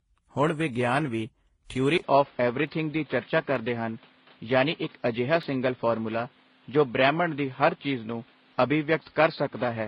ਹੁਣ ਵਿਗਿਆਨ ਵੀ ਥਿਊਰੀ ਆੱਫ ਐਵਰੀਥਿੰਗ ਦੀ ਚਰਚਾ ਕਰਦੇ ਹਨ, ਯਾਨੀ ਇੱਕ ਅਜਿਹਾ ਸਿੰਗਲ ਫਾਰਮੂਲਾ ਜੋ ਬ੍ਰਹਿਮੰਡ ਦੀ ਹਰ ਚੀਜ਼ ਨੂੰ ਅਭਿਵਿਅਕਤ ਕਰ ਸਕਦਾ ਹੈ।